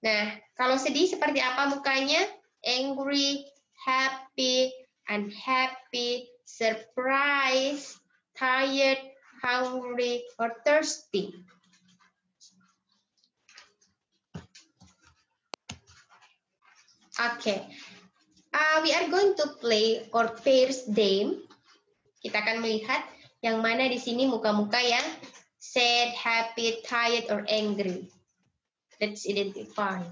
Nah, kalau sedih seperti apa mukanya? Angry, happy, unhappy, surprise, tired, hungry, or thirsty. Okay. Uh, we are going to play or pairs game. Kita akan melihat yang mana di sini muka-muka yang sad, happy, tired, or angry. Let's identify.